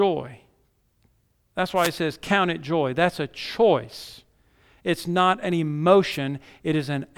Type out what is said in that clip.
joy. That's why he says, Count it joy. That's a choice. It's not an emotion, it is an